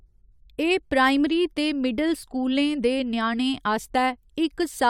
एह्‌‌ प्राइमरी ते मिडल स्कूलें दे ञ्याणें आस्तै इक